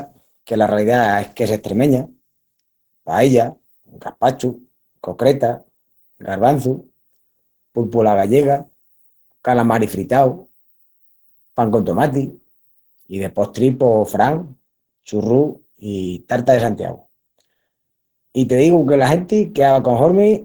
que la ralidá es qu'es estremeña, paella, gaspachu, cocretas, garvançus, pulpu ala gallega, calamaris fritaus, pan con tomati… i de postri pos fran, churrus i tarta de Santiagu. I te digu que la genti queava conhormi